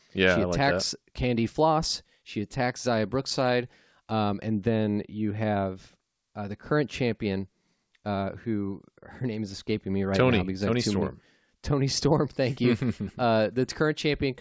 Yeah, she attacks like Candy Floss she attacks Xia Brookside, um, and then you have uh, the current champion, uh, who her name is escaping me right Toni, now because Toni Storm. Toni Storm, thank you. uh, the current champion